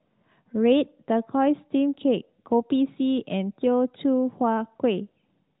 red tortoise steam cake Kopi C and Teochew Huat Kueh